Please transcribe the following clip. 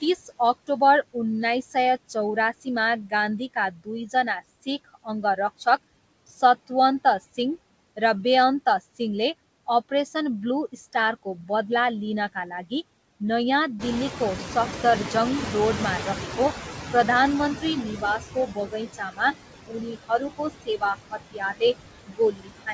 October उन्नाइस सय चौरासीमा गान्धीका दुईजना सिख अङ्गरक्षक सतवन्त सिंह र बेअन्त सिंहले अपरेसन ब्लू स्टारको बदला लिनाका लागि नयाँ दिल्लीको सफदरजङ्ग रोडमा रहेको प्रधानमन्त्री निवासको बगैँचामा उनीहरूको सेवा हतियारले गोली हानेका